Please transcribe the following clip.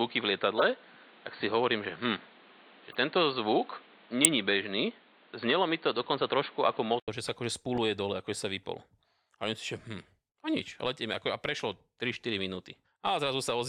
zvuky v lietadle, tak si hovorím, že hm, že tento zvuk není bežný, Znelo mi to dokonca trošku ako motor, že sa akože spúluje dole, akože sa vypol. A oni si, že hm, a nič, letíme. Ako, a prešlo 3-4 minúty. A zrazu sa